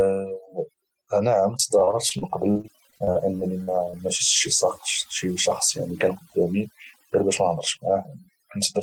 نعم تظاهرت من قبل انني ما شفتش شي شخص يعني كان قدامي غير باش ما نهضرش معه يعني كنت